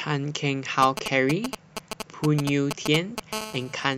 Chan Keng Howe Karry Phoon Yew Tien and Kan